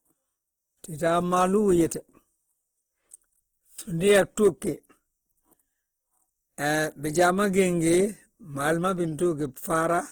tita a maalu uyete, ndi uyaa gtuugi, bijaa ma gí ngi, mmaalu ma bintuugi bfaara,